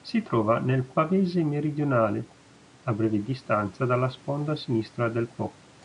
Si trova nel Pavese meridionale, a breve distanza dalla sponda sinistra del Po.